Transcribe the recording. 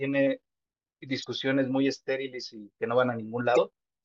tiene discusiones muy estériles y que no van a ningún lado